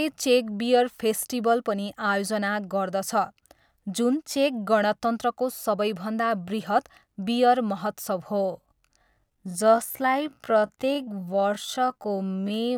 check beer festival पनि आयोजना गर्दछ, जुन चेक गणतन्त्रको सबैभन्दा बृहत् बियर महोत्सव हो, जसलाई प्रत्येक वर्षको मे